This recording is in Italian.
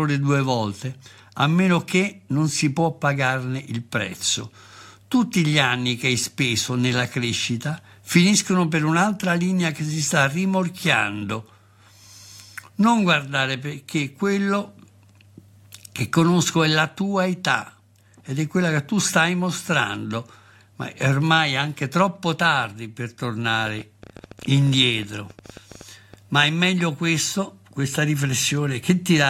due volte a meno che non si può pagarne il prezzo tutti gli anni che hai speso nella crescita finiscono per un'altra linea che si sta rimorchiando non guardare perché quello che conosco è la tua età ed è quella che tu stai mostrando, ma è ormai anche troppo tardi per tornare indietro. Ma è meglio questo, questa riflessione, che tirare